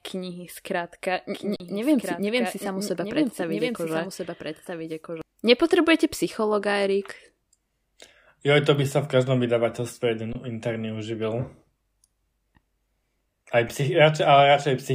knihy, skrátka. neviem, si, neviem si samu seba predstaviť, akože... Nepotrebujete psychologa, Erik? Jo, to by sa v každom vydavateľstve jeden interný uživil. Aj psych, radšej, ale radšej